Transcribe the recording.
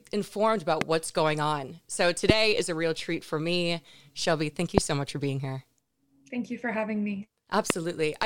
informed about what's going on. So today is a real treat for me. Shelby, thank you so much for being here. Thank you for having me. Absolutely. I